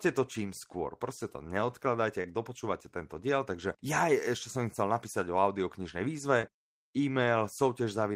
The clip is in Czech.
to čím skôr, prostě to neodkladajte, jak dopočúvate tento diel, takže ja ešte som chcel napísať o audioknižnej výzve, e-mail soutěž